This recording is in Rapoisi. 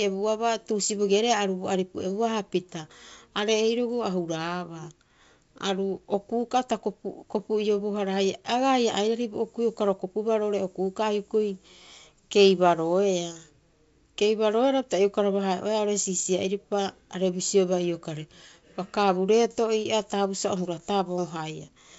ebuabaa tuusi bogiarei hapita are'ei roguu a huraaba, o kuuka'a ta kopu'iobohara haia agaa haia airari bo okuu ioka ro kopbuubaa roo'ore okuuka'a hioko'i keibaroeaa. Keibaroehara opita iokaraba hae'oeaa oo'ore siisia'iripa are bisieba iokare. Pakaabu reeto ii'aa, taabuu ha o hurataboo haia.